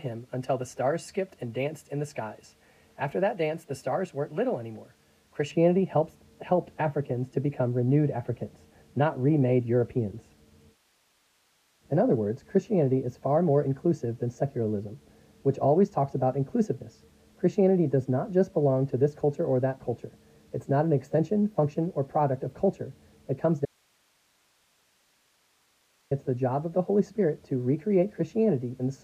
him until the stars skipped and danced in the skies. After that dance, the stars weren't little anymore. Christianity helps helped Africans to become renewed Africans, not remade Europeans. In other words, Christianity is far more inclusive than secularism, which always talks about inclusiveness. Christianity does not just belong to this culture or that culture. It's not an extension, function, or product of culture. It comes down it's the job of the Holy Spirit to recreate Christianity in the